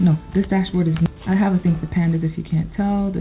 No, this dashboard is I have a thing for pandas if you can't tell. This